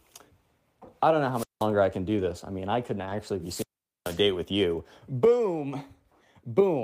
I don't know how longer I can do this. I mean, I couldn't actually be date with you. Boom, boom.